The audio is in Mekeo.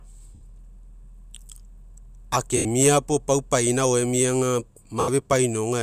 akemia puo, pau painao emia ga, mafe painaoga